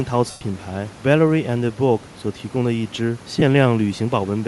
陶瓷品牌 Balleri and b o o k 所提供的一只限量旅行保温